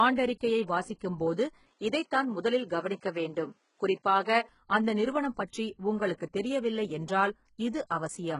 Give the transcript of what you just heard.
ஆண்டறிக்கையை வாசிக்கும் போது இதைத் தான் முதலில் கவனிக்க வேண்டும், குறிப்பாக அந்த நிறுவனம் பற்றி உங்களுக்குத் தெரியவில்லை என்றால் இது அவசியம்.